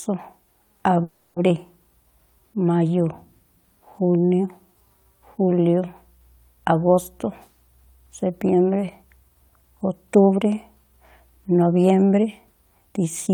abríi̱, máyúu̱, júniú, júlió, agóstó, setiémbré, otúbrí, nobiémbré,